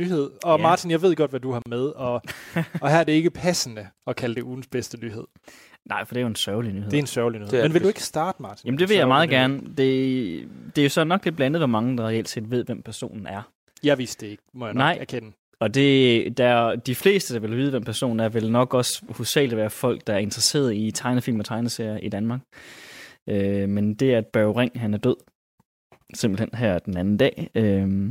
nyhed. Og yeah. Martin, jeg ved godt, hvad du har med, og, og her er det ikke passende at kalde det ugens bedste nyhed. Nej, for det er jo en sørgelig nyhed. Det er en sørgelig nyhed. Men vil du ikke starte, Martin? Jamen det vil jeg meget nyhed. gerne. Det, det er jo så nok lidt blandet, hvor mange der reelt set ved, hvem personen er. Jeg vidste det ikke, må jeg nok Nej. erkende. Og det, der, de fleste, der vil vide, hvem personen er, vil nok også hovedsageligt være folk, der er interesseret i tegnefilm og tegneserier i Danmark. Øh, men det er, at Børge Ring han er død simpelthen her den anden dag, øh,